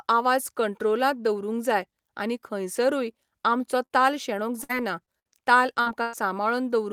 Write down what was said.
आवाज कंट्रोलांत दवरुंक जाय आनी खंयसरूय आमचो ताल शेणोंक जायना. ताल आमकां सांबळोन दवरुंक